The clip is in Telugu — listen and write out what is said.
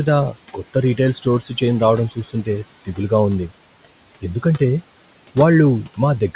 అంతటా కొత్త రిటైల్ స్టోర్స్ చైన్ రావడం చూస్తుంటే దిగులుగా ఉంది, ఎందుకంటే వాళ్ళు మా దగ్గర